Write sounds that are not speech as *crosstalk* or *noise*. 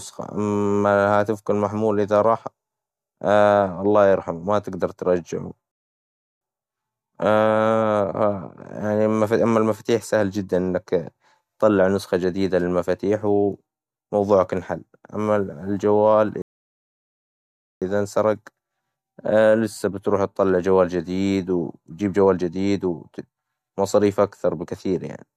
نسخة، أما هاتفك المحمول إذا راح *hesitation* الله يرحمه، ما تقدر ترجعه، *hesitation* يعني أما المفاتيح سهل جداً نك تطلع نسخة جديدة للمفاتتيح، وموظوعك انحل، أما الجوال إذا انسرق، لسه بتروح تطلع جوال جديد، وتجيب جوال جديد، وت- مصاريف اكثر بكثير يعني.